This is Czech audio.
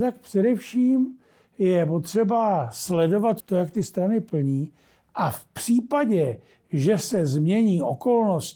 tak především je potřeba sledovat to, jak ty strany plní a v případě, že se změní okolnosti,